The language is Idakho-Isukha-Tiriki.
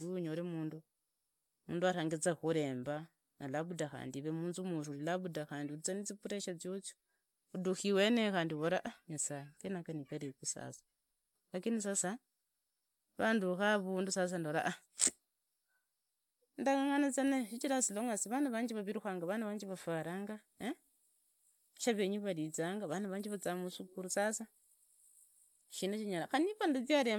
unyore mundu, avanyeza kuremba na labda kandi munzu muvuli labda kandi urie nizipressure ziozio uduki usenyi kandi avaraza nyasae genega ni gariha sasa. Lakini sasa rwanuka avundu sasa ndora a ndanganyenaza naye shijira si as long vana vanje vavirukanga, vana vanje vafwaranga, shavenyi varizanga, vana vunje vaziza musukhu sasa shina shanyora, kari niva ndazia